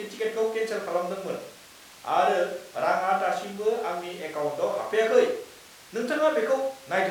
टिकेटखौ केन्सेल खालामदोंमोन आरो रांआ दासिमबो आंनि एकाउन्टाव हाबफैयाखै। नोंथाङा बेखौ नायदों